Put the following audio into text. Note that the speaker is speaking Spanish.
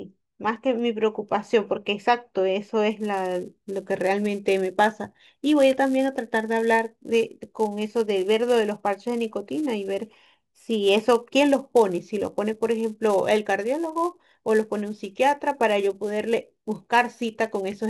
más que mi preocupación, porque exacto, eso es la, lo que realmente me pasa. Y voy a también a tratar de hablar de, con eso del verdo de los parches de nicotina y ver si eso, quién los pone, si los pone, por ejemplo, el cardiólogo o los pone un psiquiatra para yo poderle buscar cita con esos